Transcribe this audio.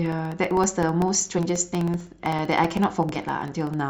ya that was the most strangest thing uh that I cannot forget lah until now